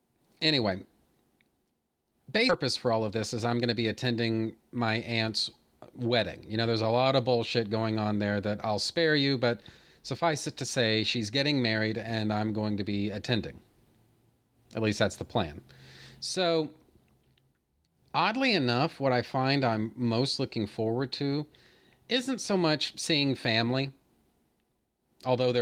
Anyway, basically purpose for all of this is I'm going to be attending my aunt's wedding. You know, there's a lot of bullshit going on there that I'll spare you, but suffice it to say, she's getting married and I'm going to be attending. At least that's the plan. So, oddly enough, what I find I'm most looking forward to isn't so much seeing family, although there